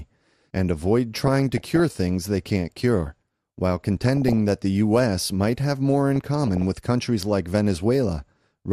and avoid trying to cure things they can't cure, while contending that the U.S. might have more in common with countries like Venezuela,